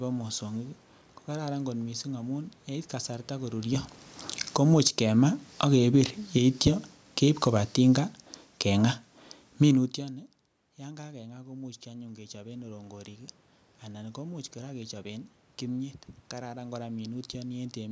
boo mosong'ik kokararan kot mising amun en kasarta koruryo komuch kemaa ak kebir yeityo keiib kobaa tinga keng'aa, minutyoni yaan kakeng'aa kimuch anyun kechoben kong'orik anan komuch kora kechoben kimnyeet, kararan kora minutyoni en